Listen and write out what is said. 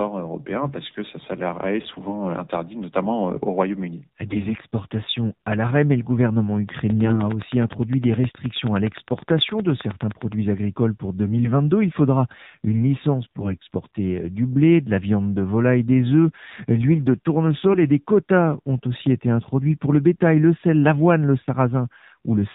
ports européens parce que ça, ça est souvent interdit, notamment euh, au Royaume-Uni. Des exportations à l'arrêt, mais le gouvernement ukrainien a aussi introduit des restrictions à l'exportation de certains produits agricoles pour 2022. Il faudra une licence pour exporter euh, du blé, de la viande de volaille, des œufs, euh, l'huile de tournesol et des quotas ont aussi été introduits pour le bétail, le sel, l'avoine, le sarrasin ou le